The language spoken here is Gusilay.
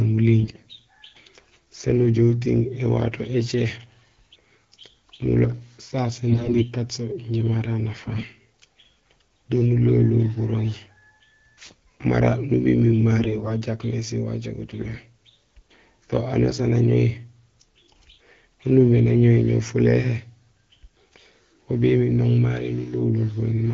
uling, sén ujoow utiiŋ éwato écé nuloob sasu nak nikat so bo injé maré injé anafaan; do nulohulohul buroŋi mara numimi maré wa jakmé wa jagutmé to anusaan añohi haan umimé nañohiñoow fuléhé ho bémiir maré nulohul